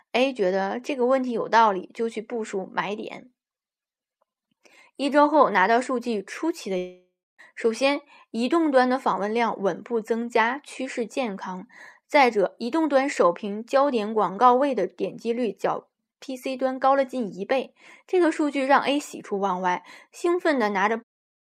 ？A 觉得这个问题有道理，就去部署买点。一周后拿到数据，出奇的首先，移动端的访问量稳步增加，趋势健康。再者，移动端首屏焦点广告位的点击率较。PC 端高了近一倍，这个数据让 A 喜出望外，兴奋地拿着报表